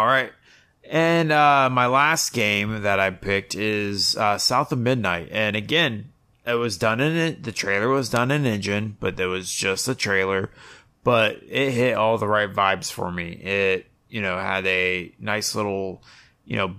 right. And uh, my last game that I picked is uh, South of Midnight, and again, it was done in it. The trailer was done in engine, but it was just a trailer. But it hit all the right vibes for me. It you know had a nice little you know